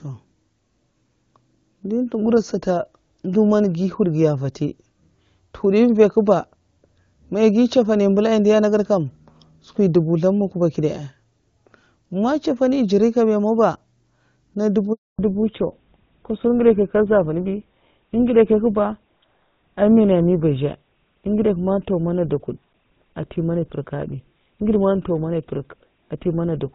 ndè ntè ngura sata ndè mana'gè hwudguya mva'ntè ntuhwudè n mvakya ba mai gè ntsèfani mbèlanga èi ndiya nè gèd kam skwi ndubuzlèm makw' ba èhkè da mn ntsèfani njirinya kabi maba na ndubu na dubu ncèw nga sun ngidè nkèyka an'zavinbi èhn ngidè kyèka ba myana mi ba zhè a èh ngudè nkyèka man ntau mana ndwokwud a ntè mana mprèk'mbi ngidè man ntau mana mprèk èn ntè mana ndwokèuda